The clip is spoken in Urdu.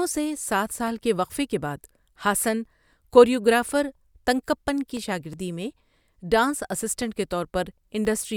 سے سات سال کے وقفے کے بعد ہاسن کوریوگرافر تنکپّن کی شاگردی میں ڈانس اسسٹنٹ کے طور پر انڈسٹری